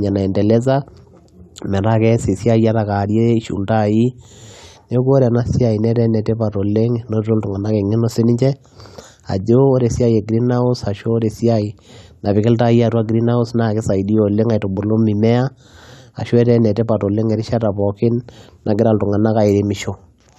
naendeleza. meeta keas esiai ata a kewarie, ishiu iltai niaku ore ena siai netaa enetipat oleng, enotito iltungana engeno sininche, ajo ore esiai e greenhouse ashu ore esiai napiki iltai atua green house na kisaidia oleng aitubulu mimea, ashu eta enetipat oleng, erishata pooki nangira iltungana airemisho,